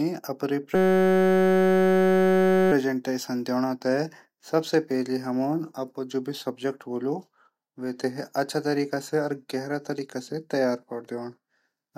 अपडी प्रजेंटेशन देणू से पैली अपडू जू सब्जेक्ट होलू वे थे अच्छा और गहरा तरीके से तैयार कौरी दीण